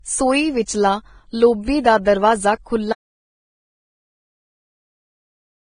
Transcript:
ਸੋਈ ਵਿਚੱਲਾ ਲੌਬੀ ਦਾ ਦਰਵਾਜ਼ਾ ਖੁੱਲਾ